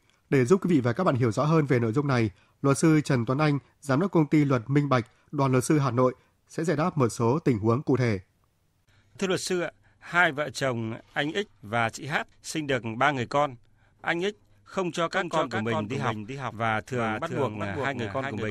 Để giúp quý vị và các bạn hiểu rõ hơn về nội dung này, luật sư Trần Tuấn Anh, giám đốc công ty luật Minh Bạch, đoàn luật sư Hà Nội sẽ giải đáp một số tình huống cụ thể. Thưa luật sư ạ, hai vợ chồng anh X và chị H sinh được ba người con. Anh X không cho các con của mình đi học và thường bắt buộc hai người con của mình